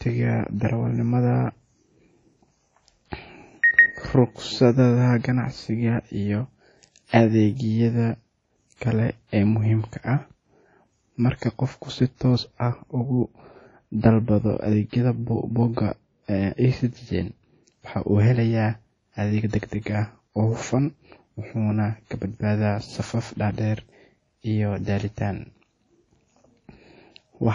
darawalnimada, rukhsadaha ganacsiga, iyo adeegyada kale ee muhiimka ah. Marka qofku si toos ah uga dalbado adeegyada bogga Ecitizen, waxa uu helayaa adeeg deg deg ah oo hufan, wuxuuna ka badbaadaa safaf dhaadheer iyo daahitaan.